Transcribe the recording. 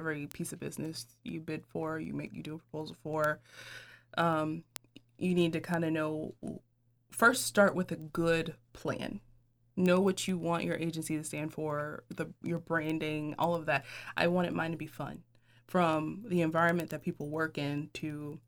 every piece of business you bid for, you make you do a proposal for. Um, you need to kind of know first start with a good plan. Know what you want your agency to stand for, the your branding, all of that. I wanted mine to be fun. From the environment that people work in to